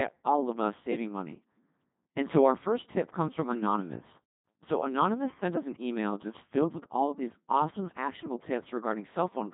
get all of us saving money. And so our first tip comes from Anonymous. So Anonymous sent us an email just filled with all of these awesome actionable tips regarding cell phone